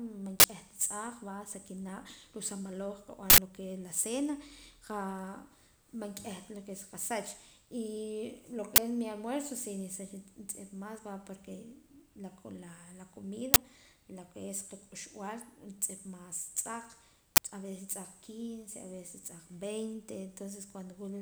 man k'ih ta tz'aak va ruu' sa maloj en lo que es la cena man k'ih ta nqasaach y lo que es mi almuerzo nisaach juntz'ip más va la comida lo que es qak'uxb'al juntz'ip más tz'aak aveces tz'aak quince aveces tz'aak veinte entonces cuando wula